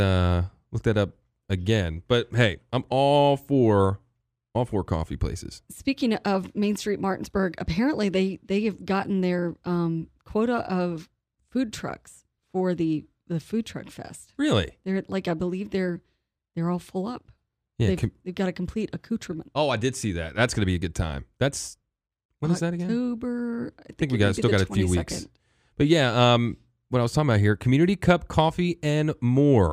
uh, look that up again. But hey, I'm all for all four coffee places. Speaking of Main Street Martinsburg, apparently they they have gotten their um, quota of food trucks for the the food truck fest. Really? They're like I believe they're they're all full up. Yeah, they've, com- they've got a complete accoutrement. Oh, I did see that. That's going to be a good time. That's when October, is that again? October. I think, I think we got still got a few weeks. But yeah, um, what I was talking about here: community cup coffee and more,